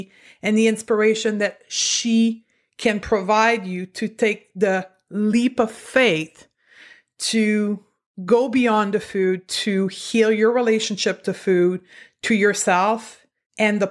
and the inspiration that she can provide you to take the leap of faith to go beyond the food, to heal your relationship to food, to yourself, and the